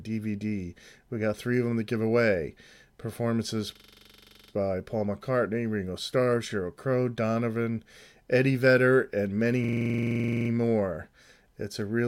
DVD. We got three of them to give away. Performances by Paul McCartney, Ringo Starr, Sheryl Crow, Donovan, Eddie Vedder, and many more. It's a really